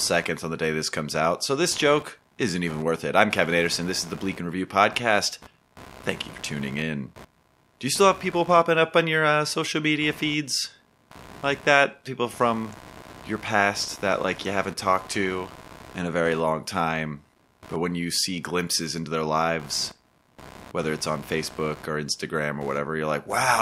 2nd on the day this comes out, so this joke isn't even worth it. I'm Kevin Anderson. This is the Bleak and Review podcast. Thank you for tuning in. Do you still have people popping up on your uh, social media feeds like that? People from your past that like you haven't talked to in a very long time, but when you see glimpses into their lives, whether it's on Facebook or Instagram or whatever, you're like, wow,